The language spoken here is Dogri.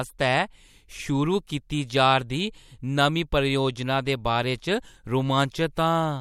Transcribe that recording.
आस्तै शुरू कीती जा 'रदी नमीं परियोजना दे बारे च रोमांचत आं।